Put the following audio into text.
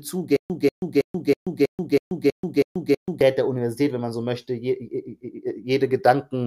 Zugänge, Fakultät der Universität, wenn man so möchte, je, je, jede